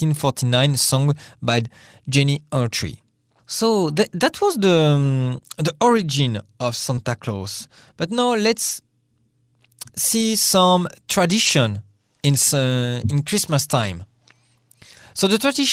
1949 song by Gene Autry. So th- that was the um, the origin of Santa Claus. But now let's see some tradition in uh, in Christmas time. So the tradition